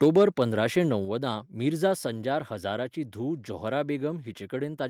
ऑक्टोबर पंदराशें णव्वदां मिर्झा संजार हजाराची धूव ज़ोहरा बेगम हिचेकडेन ताचें